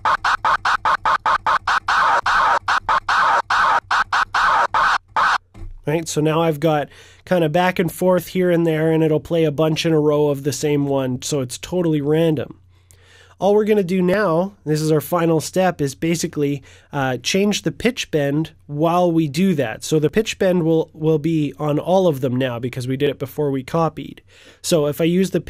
Right, so now I've got kind of back and forth here and there, and it'll play a bunch in a row of the same one, so it's totally random all we're going to do now, this is our final step, is basically uh, change the pitch bend while we do that. So the pitch bend will, will be on all of them now because we did it before we copied. So if I use the